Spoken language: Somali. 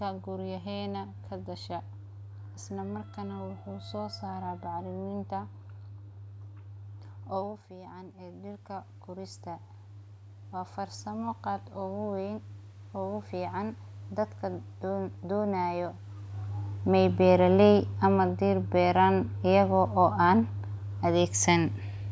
guriyahena kagasha islamarkas nah wuxu sosara bacriminta ogufican ee dirta korista, waa farsamo qaad oguweyn ogufican dadka donayo inay beraley ama dir beran iyago aan adegsan.